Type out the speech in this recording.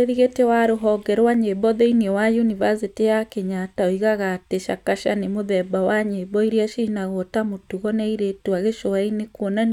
gĩtĩ wa rũhonge rwa nyĩmbo thĩĩni wa yunibathĩtĩ ya Kenyatta oigaga atĩ Chakacha nĩ mũthemba wa nyĩmbo iria ciinagwo ta mũtugo nĩ airĩtu a gĩcũa-inĩ kũonania